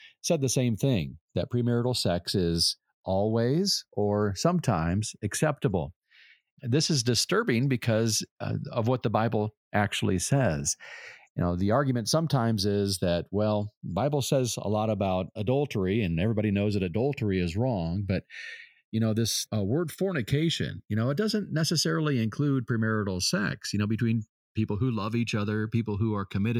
said the same thing that premarital sex is always or sometimes acceptable. This is disturbing because uh, of what the Bible actually says. You know, the argument sometimes is that well, Bible says a lot about adultery and everybody knows that adultery is wrong, but you know this uh, word fornication you know it doesn't necessarily include premarital sex you know between people who love each other, people who are committed